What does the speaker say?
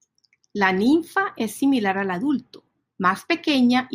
La ninfa es similar al adulto, más pequeña y